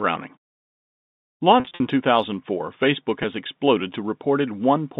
Browning. Launched in 2004, Facebook has exploded to reported